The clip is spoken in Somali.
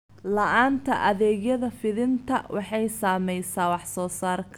La'aanta adeegyada fidinta waxay saamaysaa wax soo saarka.